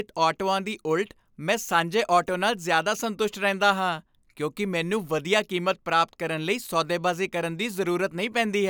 ਆਟੋਆਂ ਦੇ ਉਲਟ, ਮੈਂ ਸਾਂਝੇ ਆਟੋ ਨਾਲ ਜ਼ਿਆਦਾ ਸੰਤੁਸ਼ਟ ਰਹਿੰਦਾ ਹਾਂ ਕਿਉਂਕਿ ਮੈਨੂੰ ਵਧੀਆ ਕੀਮਤ ਪ੍ਰਾਪਤ ਕਰਨ ਲਈ ਸੌਦੇਬਾਜ਼ੀ ਕਰਨ ਦੀ ਜ਼ਰੂਰਤ ਨਹੀਂ ਪੈਂਦੀ